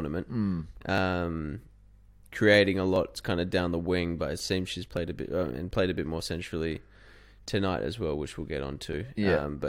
tournament. Mm. Um, creating a lot kind of down the wing, but it seems she's played a bit uh, and played a bit more centrally tonight as well, which we'll get to. Yeah, um, but